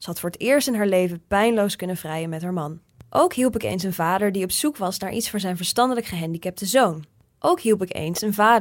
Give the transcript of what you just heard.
Ze had voor het eerst in haar leven pijnloos kunnen vrijen met haar man. Ook hielp ik eens een vader die op zoek was naar iets voor zijn verstandelijk gehandicapte zoon. Ook hielp ik eens een vader